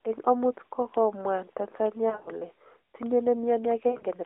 Eng omut kokomwan Tanzania kole tinye nemioni agenge nebo